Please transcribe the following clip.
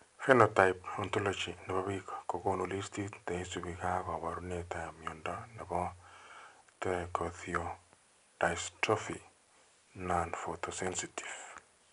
Phenotype Ontology ne po biik ko konu listiit ne isubiap kaabarunetap mnyando ne po Trichothiodystrophy nonphotosensitive.